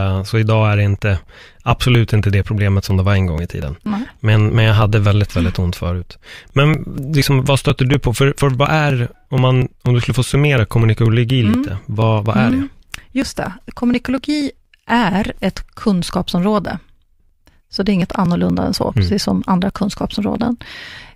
så idag är det inte, absolut inte det problemet som det var en gång i tiden. Men, men jag hade väldigt, väldigt ont förut. Men liksom, vad stöter du på? För, för vad är, om, man, om du skulle få summera kommunikologi mm. lite, vad, vad är det? Mm. Just det, kommunikologi är ett kunskapsområde så det är inget annorlunda än så, mm. precis som andra kunskapsområden.